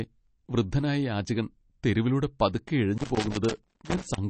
വൃദ്ധനായ യാചകൻ തെരുവിലൂടെ പതുക്കെ ഇഴഞ്ഞു പോകുന്നത് ഞാൻ